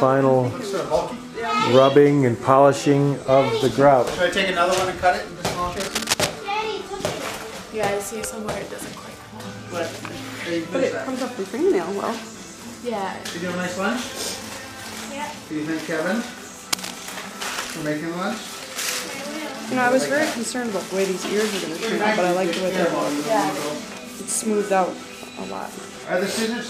final rubbing and polishing of the grout. Should I take another one and cut it into small pieces? Yeah, I see somewhere it doesn't quite come off. But, but it comes off the fingernail well. Yeah. Did you have a nice lunch? Yeah. Do you think, Kevin? We're making lunch? You know, I was very concerned about the way these ears are going to turn out, but I like the way they look. Yeah. It's smoothed out a lot. Are the scissors